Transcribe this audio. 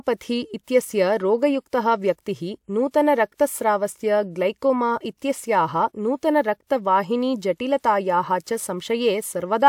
इत्यस्य रोगयुक्तः व्यक्तिः नूतनरक्तस्रावस्य, ग्लैकोमा इत्यस्याः नूतनरक्तवाहिनीजटिलतायाः च संशये सर्वदा